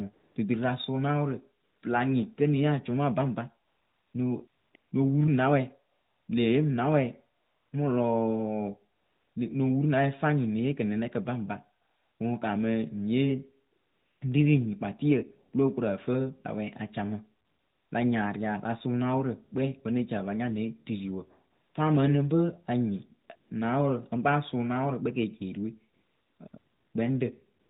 ŋwɨ duturǝ la sʊʊ naawʊrǝ pɨ la nyɩŋ kǝ́ ne yee acʊmaa baŋba no no wuru na wɛ lee yee mɨ na wɛ mʊlʊʊ no wuru na wɛɛ fanyɩŋ ne yee kɨnɨnɛkǝ baŋba ŋwɨ kaamɨ nyiye ŋ ri rɨ nyikpatɩyǝ o lo koru ǝfɨ la wɛ a ca mɨ la nyɩŋ aria la sʊʊ naawʊrǝ kpɛŋ wǝ́ ne cia pa nya ne ririwǝ paa mɨŋ ǝ nɨŋ pɨ a nyɩŋ naawʊʊrǝ ǝ pɨ a sʊʊ naawʊrǝ kpɛŋ kɨ eci eri we gbɛŋrǝ